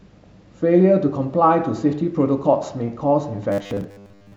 failure to comply to safety protocols may cause infection